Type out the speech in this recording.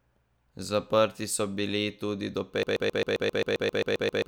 Zaprti so bili tudi do pet,